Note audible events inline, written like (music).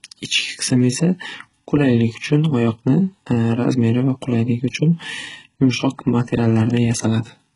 ichki qism esa qulaylik uchun oyoqni (hesitation) razmeri va qulayligi uchun yumshoq materiallardan yasaladi.